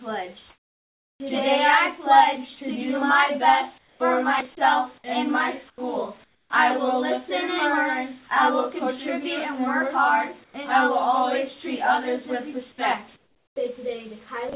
Pledge. Today I pledge to do my best for myself and my school I will listen and learn. I will contribute and work hard. And I will always treat others with respect. Birthday today to Kylie